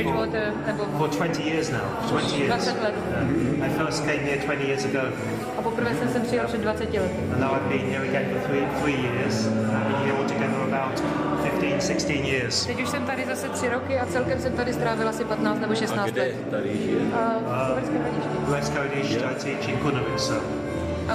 Bridgewater, nebo... For 20 years now, 20 years. 20 let. Yeah. I first came here 20 years ago. A poprvé jsem sem přijel před 20 lety. And now I've been here again for three, three years. I've been here altogether about 15, 16 years. Teď už jsem tady zase 3 roky a celkem jsem tady strávila asi 15 nebo 16 a kde let. tady žije? Uh, v Luhanské V Luhanské hradiště, I teach economics, a